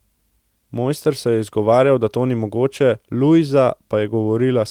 Mojster se je izgovarjal, da to ni mogoče, Lujza pa je govorila